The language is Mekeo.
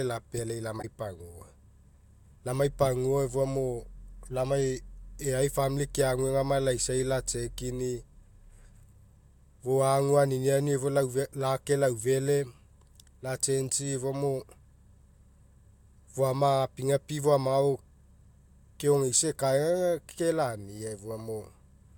lapealai lamai pagua. Lamai pagua efua mo lamai eai famili keaguegama laisai la check 'ini'i fou agu aniniani efua laufe lake laufele lachange'i efua mo foama gapigapi foamaga ao keogeisa ekae aga ke lania efua mo